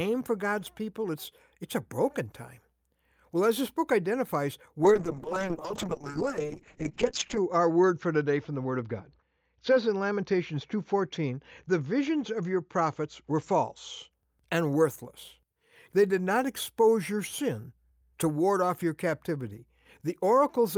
for God's people. It's, it's a broken time. Well, as this book identifies where the blame ultimately lay, it gets to our word for today from the Word of God. It says in Lamentations 2.14, The visions of your prophets were false and worthless. They did not expose your sin to ward off your captivity. The oracles